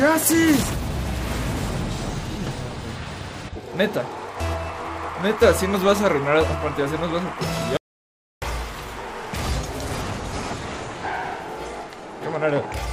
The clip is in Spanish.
haces? neta. Neta, si nos vas a arruinar partida, así nos vas a cuchillar. Qué manera,